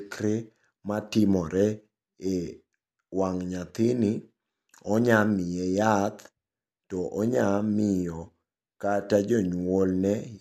midekre matimore e wang' nyathini onyamiye yath to onyamiyo kata jonyuolne